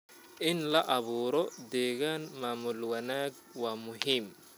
In la abuuro deegaan maamul wanaag waa muhiim.